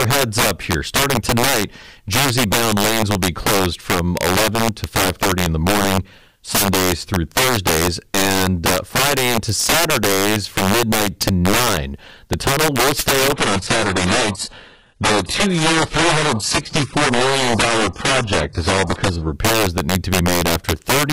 heads up here. Starting tonight, Jersey-bound lanes will be closed from 11 to 5:30 in the morning, Sundays through Thursdays, and uh, Friday into Saturdays from midnight to 9. The tunnel will stay open on Saturday nights. The two year, $364 million project is all because of repairs that need to be made after 30